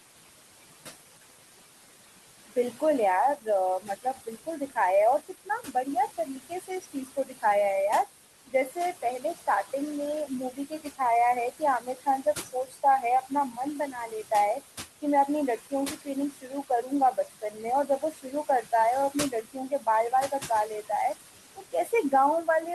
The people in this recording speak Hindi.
बिल्कुल यार अ, मतलब बिल्कुल दिखाया है और कितना बढ़िया तरीके से इस चीज को दिखाया है यार जैसे पहले स्टार्टिंग में मूवी के दिखाया है कि आमिर खान जब सोचता है अपना मन बना लेता है कि मैं अपनी लड़कियों की ट्रेनिंग शुरू करूंगा बचपन में और जब वो शुरू करता है और अपनी लड़कियों के बाल वाल कटवा लेता है तो कैसे गांव वाले उनका